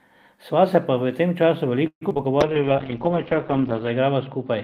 Sva se pa v tem času veliko pogovarjala in komaj čakam, da zaigrava skupaj.